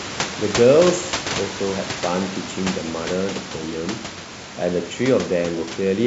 the girls also had fun teaching their mother the poem and the three of them were clearly